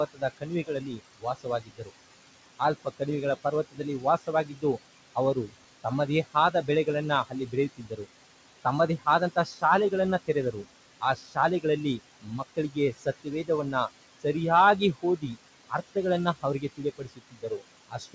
ಪರ್ವತದ ಕಣಿವೆಗಳಲ್ಲಿ ವಾಸವಾಗಿದ್ದರು ಆಲ್ಫಾ ಕಣಿವೆಗಳ ಪರ್ವತದಲ್ಲಿ ವಾಸವಾಗಿದ್ದು ಅವರು ತಮ್ಮದೇ ಆದ ಬೆಳೆಗಳನ್ನು ಅಲ್ಲಿ ಬೆಳೆಯುತ್ತಿದ್ದರು ತಮ್ಮದೇ ಆದಂಥ ಶಾಲೆಗಳನ್ನು ತೆರೆದರು ಆ ಶಾಲೆಗಳಲ್ಲಿ ಮಕ್ಕಳಿಗೆ ಸತ್ಯವೇದವನ್ನು ಸರಿಯಾಗಿ ಓದಿ ಅರ್ಥಗಳನ್ನು ಅವರಿಗೆ ತಿಳಿಪಡಿಸುತ್ತಿದ್ದರು ಅಷ್ಟು